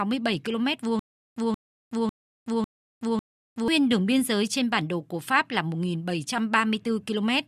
km vuông nguyên đường biên giới trên bản đồ của Pháp là 1734 km